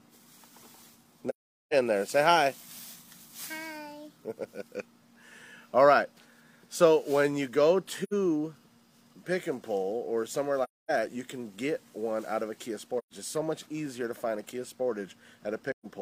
Now in there. Say hi. Hi. All right. So when you go to pick and pull or somewhere like that, you can get one out of a Kia Sportage. It's so much easier to find a Kia Sportage at a pick and